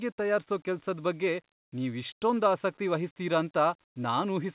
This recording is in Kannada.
ತಯಾರ್ಸೋ ಕೆಲ್ಸದ್ ಬಗ್ಗೆ ನೀವ್ ಇಷ್ಟೊಂದ್ ಆಸಕ್ತಿ ವಹಿಸ್ತೀರ ಅಂತ ನಾನ್